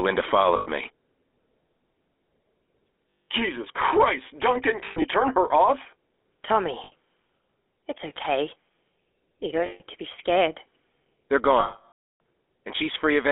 Belinda followed me. Jesus Christ, Duncan, can you turn her off? Tommy, it's okay. You don't need to be scared. They're gone And she's free of